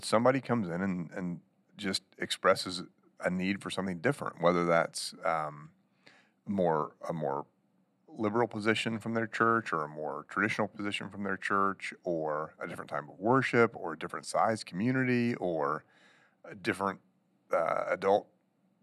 somebody comes in and and just expresses a need for something different, whether that's um, more a more liberal position from their church or a more traditional position from their church or a different time of worship or a different size community or a different uh, adult